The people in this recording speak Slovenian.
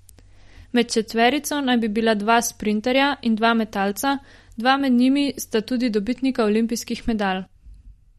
Med četverico naj bi bila dva sprinterja in dva metalca, dva med njimi sta tudi dobitnika olimpijskih medalj.